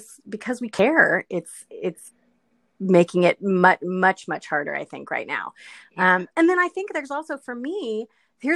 this because we care it's it's making it much much much harder i think right now yeah. um and then i think there's also for me here's